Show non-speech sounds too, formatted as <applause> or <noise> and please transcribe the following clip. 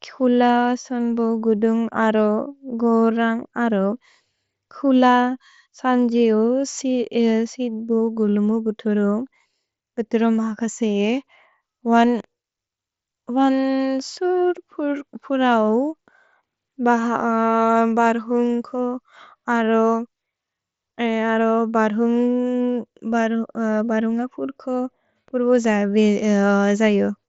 कुल सम्बोगुदुन्ग् अरो गोरन्ग् अरो। कुल सन्जिउ सिद्बो गुल्मु बुतुर्रु, बुतुर्रु माकसे वन् सुर्पुरौ <hesitation> बर्हुन्ग पुर्बो जयु।